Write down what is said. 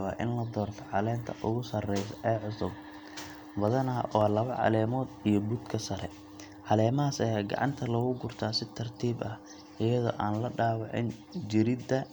waa in la doorto caleenta ugu sarreysa ee cusub – badanaa waa laba caleemood iyo budka sare. Caleemahaas ayaa gacanta lagu gurtaa si tartiib ah, iyadoo aan la dhaawicin jirridda